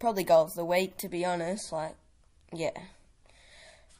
probably goal of the week, to be honest. Like, yeah.